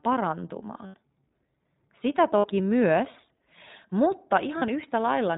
parantumaan. Sitä toki myös, mutta ihan yhtä lailla